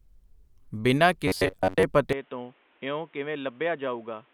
ਬਿਨਾਂ ਕਿਸੇ ਅਤੇ ਪਤੇ ਤੋਂ ਇਉਂ ਕਿਵੇਂ ਲੱਭਿਆ ਜਾਊਗਾ.